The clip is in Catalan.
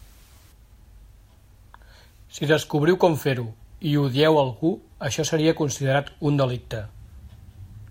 Si descobriu com fer-ho, i ho dieu a algú, això seria considerat un delicte.